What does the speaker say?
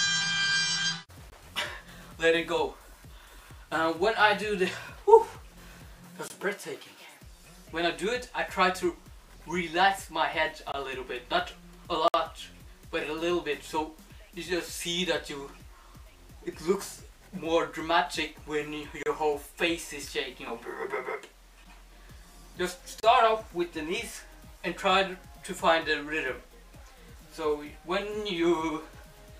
let it go. Uh, when I do the, whew, that's breathtaking. When I do it, I try to relax my head a little bit. Not a lot, but a little bit. So you just see that you, it looks more dramatic when your whole face is shaking. Just start off with the knees and try to find the rhythm. So when you